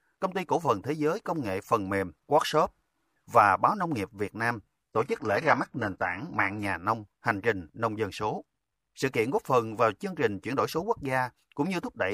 Công ty Cổ phần Thế giới Công nghệ Phần mềm Workshop và Báo Nông nghiệp Việt Nam tổ chức lễ ra mắt nền tảng mạng nhà nông, hành trình nông dân số. Sự kiện góp phần vào chương trình chuyển đổi số quốc gia cũng như thúc đẩy